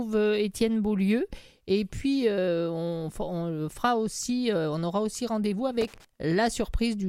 euh, Étienne Beaulieu et puis on, fera aussi, on aura aussi rendez-vous avec la surprise du